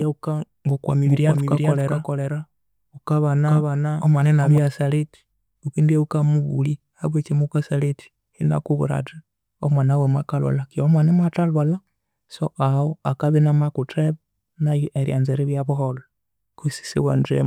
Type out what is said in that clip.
eyaghuka ngokwa mubiri eyaghukakolhera ghukabana omwana inabiryasa late ghukendibya ghukabulhya habwaki mughukasa late inkubwira athi omwana wiwe mwakalhwalha keghe omwana imwathilhwalha so ahu akabya inamakutheba nayu eryanza eringa buholho kwisi esiwendithoka